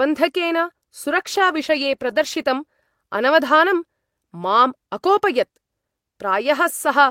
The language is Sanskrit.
प्रबन्धकेन सुरक्षाविषये प्रदर्शितम् अनवधानम् माम् अकोपयत्। प्रायः सः